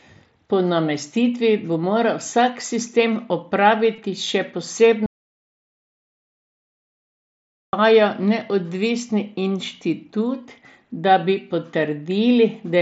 Po namestitvi bo moral vsak sistem opraviti še posebno izvajal neodvisni inštitut, da bi potrdili